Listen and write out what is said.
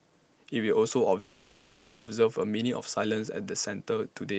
IT will also observe A minute of silence at the centre today